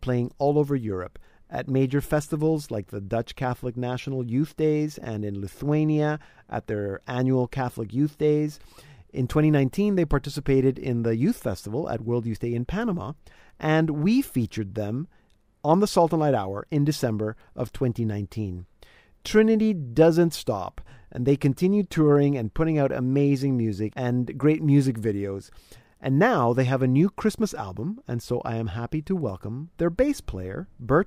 playing all over Europe at major festivals like the Dutch Catholic National Youth Days and in Lithuania at their annual Catholic Youth Days. In 2019, they participated in the Youth Festival at World Youth Day in Panama, and we featured them on the Salt and Light Hour in December of 2019. Trinity doesn't stop, and they continue touring and putting out amazing music and great music videos. And now they have a new Christmas album, and so I am happy to welcome their bass player, Bert